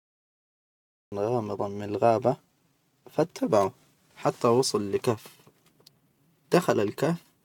غامضا من الغابة، فاتبعه حتى وصل لكهف، دخل الكهف.